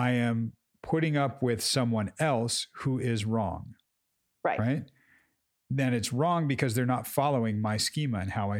I am putting up with someone else who is wrong. Right. Right. Then it's wrong because they're not following my schema and how I